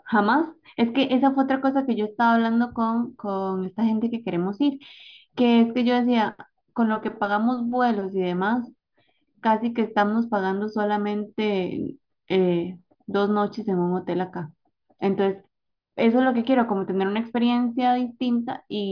jamás. Es que esa fue otra cosa que yo estaba hablando con, con esta gente que queremos ir. que es que yo decía, con lo que pagamos vuelos y demás, casi que estamos pagando solamente eh, dos noches en un hotel acá. Entonces, eso es lo que quiero, como tener una experiencia distinta y,